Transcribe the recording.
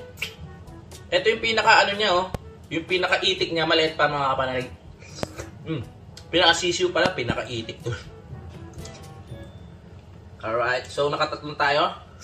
Ito yung pinaka ano niya oh. Yung pinaka itik niya maliit pa mga kapanalig. Mm. Pinaka sisiu pala pinaka itik to. Alright, so nakatatlong tayo.